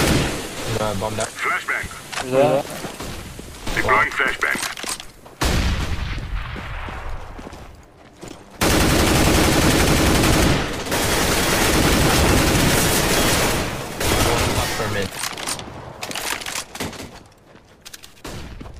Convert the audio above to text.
Uh, bomb that. Flashbang. Yeah. Deploying wow. flashbang.